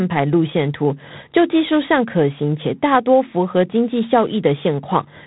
排路线图。就技术上可行且大多符合经济效益的现况，